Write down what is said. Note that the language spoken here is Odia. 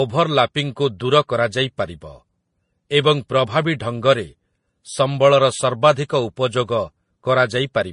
ଓଭରଲାପିଂକୁ ଦୂର କରାଯାଇପାରିବ, ଏବଂ ପ୍ରଭାବୀ ଢଙ୍ଗରେ ସମ୍ବଳର ସର୍ବାଧିକ ଉପଯୋଗ କରାଯାଇପାରିବ